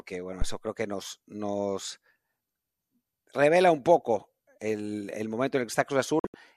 porque bueno, eso creo que nos, nos revela un poco el, el momento en el que está Cruz Azul.